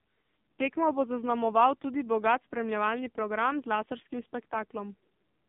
Tekmo bo zaznamoval tudi bogat spremljevalni program z laserskim spektaklom.